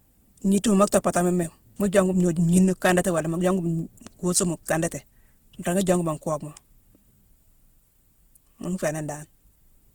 ngniitima mu tooppatami méme, mu jongu gnooju ngnina kandati, wola mu yongu-n-guusuma mu kandati, nringi jongu mo nkookhma. Ghune nféé nangh dan.